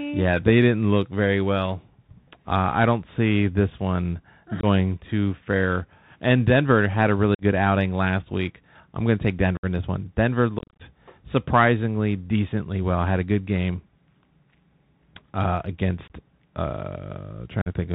Yeah, they didn't look very well. Uh, I don't see this one going too fair. And Denver had a really good outing last week. I'm going to take Denver in this one. Denver looked surprisingly decently well, had a good game uh, against uh, trying to think of